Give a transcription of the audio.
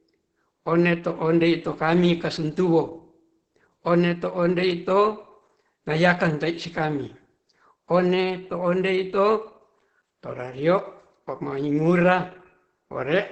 oneto ondei. one to ondei to kami kasuntuo one to ondei tonayakang ta issi kami one to ondeo to torario maimura ore